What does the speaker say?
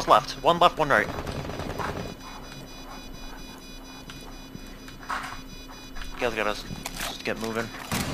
left. One left, one right. You guys gotta just get moving.